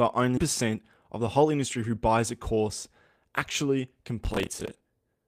only 3% of the whole industry who buys a course actually completes it.